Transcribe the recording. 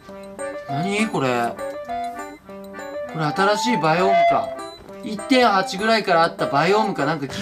何これ。これ新しいバイオームか。1.8ぐらいからあったバイオームかなんか聞